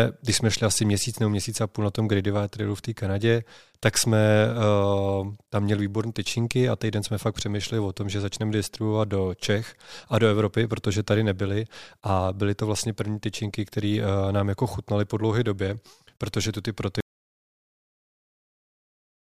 když jsme šli asi měsíc nebo měsíc a půl na tom gridivá trailu v té Kanadě, tak jsme uh, tam měli výborné tyčinky a týden jsme fakt přemýšleli o tom, že začneme distribuovat do Čech a do Evropy, protože tady nebyly a byly to vlastně první tyčinky, které uh, nám jako chutnaly po dlouhé době protože tu ty proteinovky